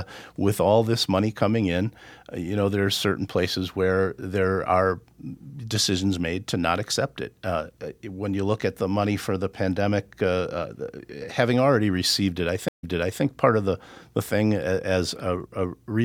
with all this money coming in, uh, you know, there are certain places where there are decisions made to not accept it. Uh, uh, when you look at the money for the pandemic, having already received it, I think part of the, the thing as a, a